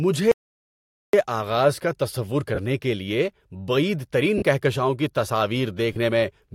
‏مجھے کے آغاز کا تصور کرنے کے لیے بعید ترین کہکشاؤں کی تصاویر دیکھنے میں